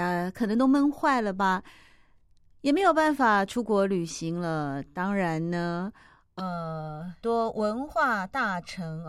家可能都闷坏了吧，也没有办法出国旅行了。当然呢，呃，多文化大城